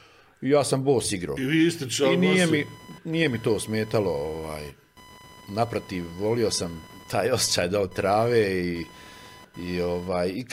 I ja sam bos igrao. I nije mi, to smetalo, ovaj, naprotiv, volio sam taj osjećaj da od trave i, ovaj, i